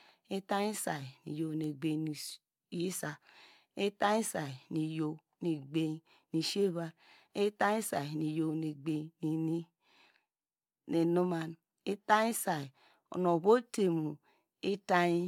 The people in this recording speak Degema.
itany sáy nu iyow nu eqbany nu yisa, itany sáy nu iyow nu eqbany nu siyeva, itany sáy nu iyow nu eqbany nu inuman, itany sáy nu ovu ōte mu itany